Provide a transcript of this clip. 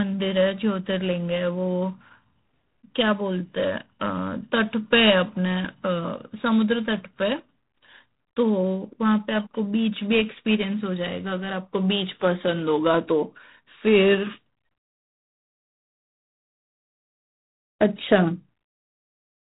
मंदिर है ज्योतिर्लिंग है वो क्या बोलते हैं अ, तट पे है अपने अ, समुद्र तट पे तो वहां पे आपको बीच भी एक्सपीरियंस हो जाएगा अगर आपको बीच पसंद होगा तो फिर अच्छा